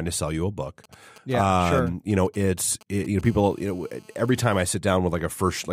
to sell you a book. Yeah, um, sure. You know, it's it, you know people. You know, every time I sit down with like a first like